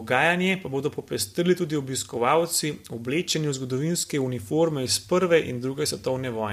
Dogajanje pa bodo popestrili tudi obiskovalci, oblečeni v zgodovinske uniforme iz prve in druge svetovne